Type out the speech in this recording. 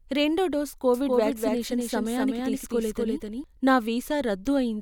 రెండో dose covid vaccination సమయానికి తీసుకోలేదని నా వీసా రద్దు అయ్యింది.